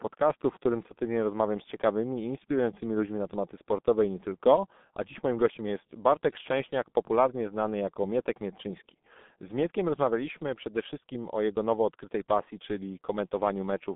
podcastu, w którym co tydzień rozmawiam z ciekawymi i inspirującymi ludźmi na tematy sportowe i nie tylko. A dziś moim gościem jest Bartek Szczęśniak, popularnie znany jako Mietek Mietczyński. Z Mietkiem rozmawialiśmy przede wszystkim o jego nowo odkrytej pasji, czyli komentowaniu meczów